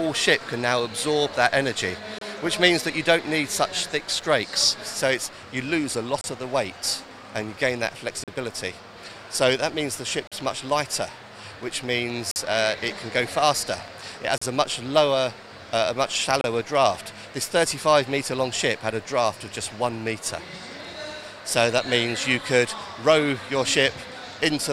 ship can now absorb that energy, which means that you don't need such thick strakes. So it's, you lose a lot of the weight and you gain that flexibility. So that means the ship's much lighter, which means uh, it can go faster. It has a much lower, uh, a much shallower draft. This 35 metre long ship had a draft of just one metre. So that means you could row your ship into